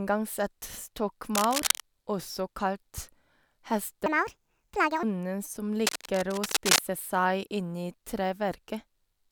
gang sett stokkmaur, også kalt hestemaur, plageånden som liker å spise seg inn i treverket?